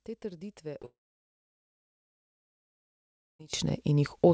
Te trditve resnične in jih ostro